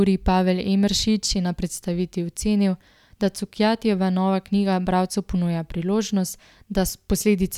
Jurij Pavel Emeršič je na predstavitvi ocenil, da Cukjatijeva nova knjiga bralcu ponuja priložnost, da posledice